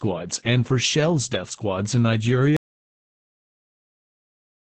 squads, and for Shell's death squads in Nigeria